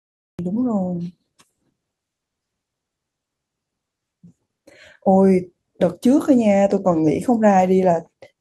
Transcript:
đúng rồi ôi đợt trước á nha tôi còn nghĩ không ra idea là